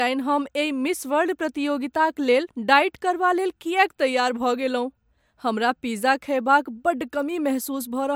जानि हम एहि मिस वर्ल्ड प्रतियोगिताक लेल डाइट करबालेल किएक तैआर भऽ गेलहुँ। हमरा पिज्जा खयबा क बड्ड कमी महसूस भ